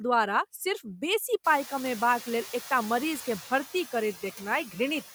द्वारा सिर्फ बेसी पाइ कमयबाक लेल एकटा मरीजकेँ भर्ती करैत देखनाइ घृणित